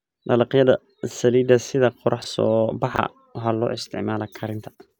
Dalagyada saliidda sida qorrax-soo baxa waxaa loo isticmaalaa karinta.